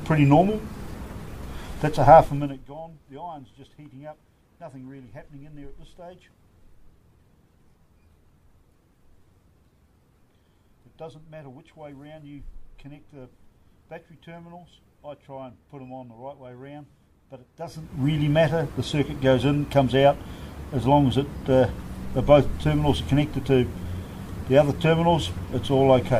pretty normal. That's a half a minute gone. The iron's just heating up. Nothing really happening in there at this stage. It doesn't matter which way round you connect the battery terminals. I try and put them on the right way round, but it doesn't really matter. The circuit goes in, comes out, as long as it uh, the both terminals are connected to the other terminals, it's all okay.